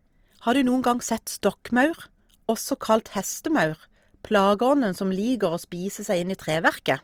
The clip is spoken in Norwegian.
Har du noen gang sett stokkmaur, også kalt hestemaur, plageånden som liker å spise seg inn i treverket?